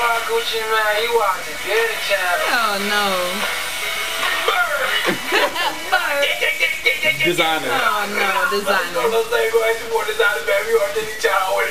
boy Gucci Mane. You watching Daddy Channel. Oh no. Bird. Bird. Desiigner. Oh no, Desiigner. I'm gonna say, boy, it's your boy Desiigner, baby. You are Daddy Channel with